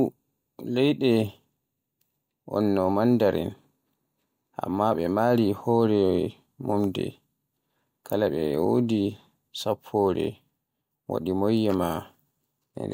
leydi on no Mandarin, ammaa ɓe mari hoore mumɗe kala. ɓe waɗi sappoore waɗi moƴƴi maa, e